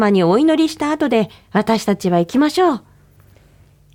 にお祈りした後で私たちは行きましょう